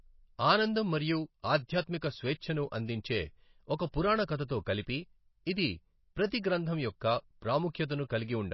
ఆనందం మరియు ఆధ్యాత్మిక స్వేచ్ఛను అందించే ఒక పురాణ కథతో కలిపి, ఇది ప్రతి గ్రంథం యొక్క ప్రాముఖ్యతను కలిగి